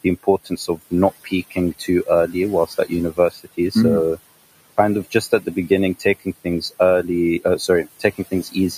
the importance of not peaking too early whilst at university. So, mm kind of just at the beginning, taking things early, uh, sorry, taking things easy